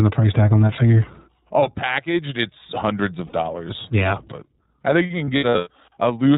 the price tag on that figure. Oh, packaged, it's hundreds of dollars. Yeah. But I think you can get a, a loose